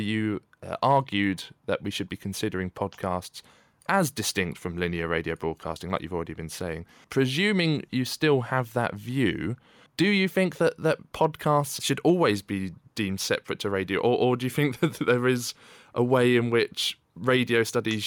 you uh, argued that we should be considering podcasts as distinct from linear radio broadcasting, like you've already been saying. Presuming you still have that view, do you think that, that podcasts should always be deemed separate to radio, or, or do you think that there is a way in which radio studies